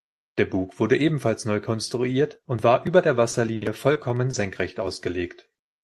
Der Bug wurde ebenfalls neu konstruiert und war über der Wasserlinie vollkommen senkrecht ausgelegt.